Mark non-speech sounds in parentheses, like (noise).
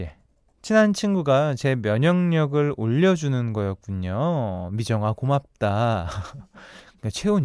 친한 친구가 제 면역력을 올려주는 거였군요. 미정아, 고맙다. (laughs) 그러니까 체온